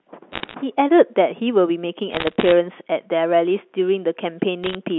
he added that he will be making an appearance at their rallies during the campaigning